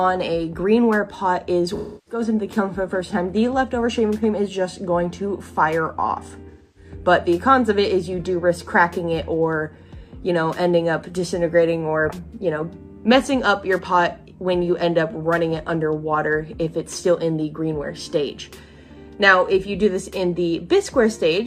on a greenware pot is goes into the kiln for the first time, the leftover shaving cream is just going to fire off. But the cons of it is you do risk cracking it or, you know, ending up disintegrating or, you know, messing up your pot when you end up running it underwater if it's still in the greenware stage. Now, if you do this in the bisqueware stage,